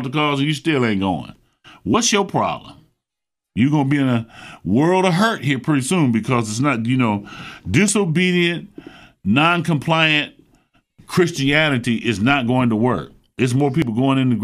calls and you still ain't going. What's your problem? You're going to be in a world of hurt here pretty soon because it's not, you know, disobedient, non compliant Christianity is not going to work. It's more people going in the